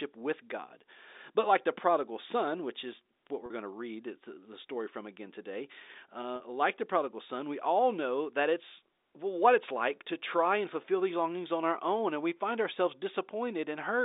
with God. But like the prodigal son, which is what we're going to read. It's the story from again today. Uh, like the prodigal son, we all know that it's what it's like to try and fulfill these longings on our own and we find ourselves disappointed and hurt